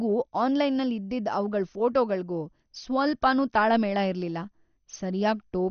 ಆನ್ಲೈನಲ್ ಇದ್ದಿದ್‌ ಅವ್ಗಳ್ ಫೋಟೋಗಳ್ಗೂ ಸ್ವಲ್ಪಾನೂ ತಾಳಮೇಳ ಇರ್ಲಿಲ್ಲ, ಸರ್ಯಾಗ್‌ ಟೋಪಿ